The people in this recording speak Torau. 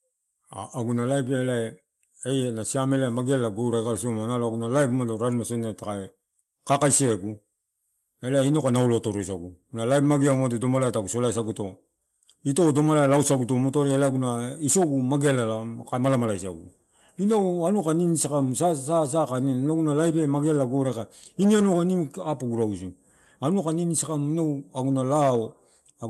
A-aguna laip ai ela siamela magealadia gore aika. Nala aguna laip ela inakae naulo atorosagu, na laip megea tagu solasaguto ito oma lao saguto, mu toruanau isogu mageala kae malamala sagu. Inau nimu, anua kaka ninimu sakamu inau aguna laip ai magealagu gore aika, inau ini anua, apogu rausu anua kaka nini sakamu, aguna alau,